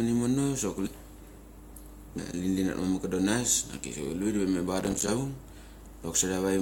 imono sok kule lynlyn hat mamek kudonanas dakisa hulyvik da memba kadon savuk. Dok sara